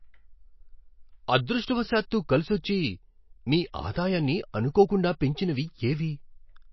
అదృష్టవశాత్తు కలిసొచ్చి మీ ఆదాయాన్ని అనుకోకుండా పెంచినవి ఏవి?